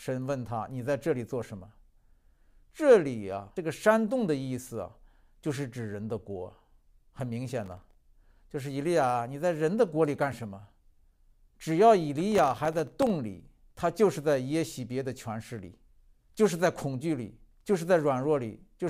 神问他：“你在这里做什么？”这里啊，这个山洞的意思啊，就是指人的国。很明显的，就是以利亚，你在人的国里干什么？只要以利亚还在洞里，他就是在耶西别的权势里，就是在恐惧里，就是在软弱里，就